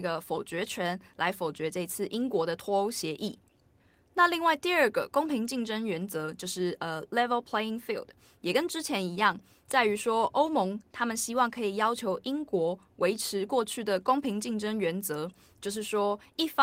个否决权来否决这次英国的脱欧协议。那另外第二个公平竞争原则就是呃 level playing field，也跟之前一样，在于说欧盟他们希望可以要求英国维持过去的公平竞争原则，就是说一方